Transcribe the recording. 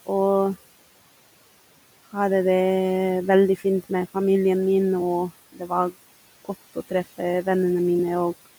Og hadde det veldig fint med familien min, og det var godt å treffe vennene mine òg.